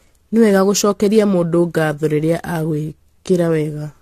Nĩ wega gũcokeria mũndũ ngatho rĩrĩa agwĩkĩra wega